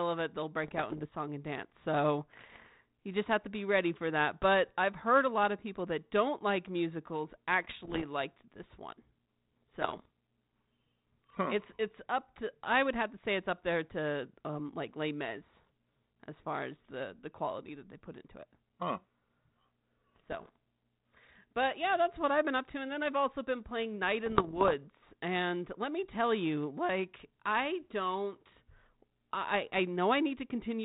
of it, they'll break out into song and dance. So you just have to be ready for that. But I've heard a lot of people that don't like musicals actually liked this one. So Huh. It's it's up to I would have to say it's up there to um, like Les Mis, as far as the the quality that they put into it. Huh. So, but yeah, that's what I've been up to, and then I've also been playing Night in the Woods, and let me tell you, like I don't, I I know I need to continue